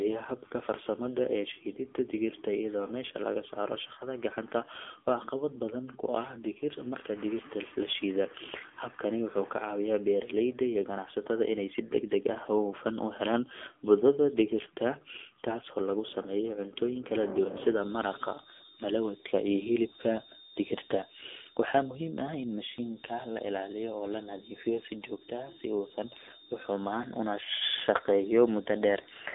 habka farsamada ee shiididda digirta, iyadoo meesha laga saaro shaqada gacanta oo caqabad badan ku ah dadka digirta shiida. Habkani wuxuu ka caawiyaa beeraleyda iyo ganacsatada in ay si degdeg ah oo hufan u helaan budada digirta taasoo lagu sameeyo cuntooyin kala duwan sida maraqa, malawadka iyo hilibka digirta. Waxaa muhiim ah in mashinka la ilaaliyo oo la nadiifiyo si joogto ah si uusan u xumaan una shaqeeyo muddo dheer.